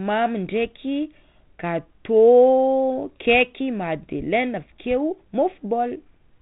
ndraiky: gateau, cake, madeleine avekeo môfo baolina.